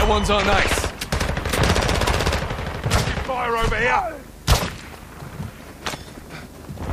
That one's on ice. Fire over here.